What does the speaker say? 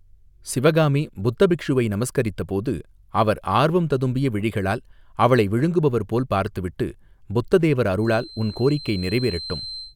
சிவகாமி புத்த பிக்ஷுவை நமஸ்கரித்தபோது அவர் ஆர்வம் ததும்பிய விழிகளால் அவளை விழுங்குபவர்போல் பார்த்துவிட்டு புத்த தேவர் அருளால் உன் கோரிக்கை நிறைவேறட்டும்.